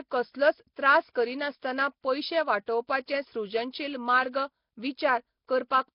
कसलोच त्रास करिनासतना पयशे वाटोवपाचे सृजनशील मार्ग विचार करपाक